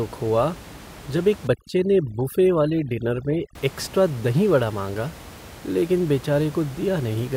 दुख हुआ जब एक बच्चे ने बुफ़े वाले डिनर में एक्स्ट्रा दही वड़ा माँगा लेकिन बेचारे को दिया नहीं